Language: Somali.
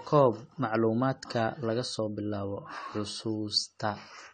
koob macluumaadka laga soo bilaabo xusuusta.